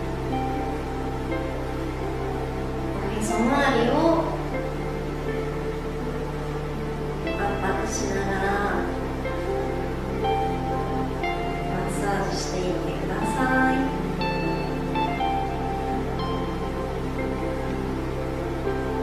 おへそ周りを圧迫しない